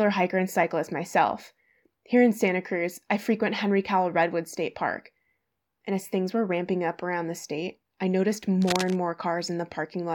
hiker and cyclist myself. Here in Santa Cruz, I frequent Henry Cowell Redwood State Park. And as things were ramping up around the state, I noticed more and more cars in the parking lot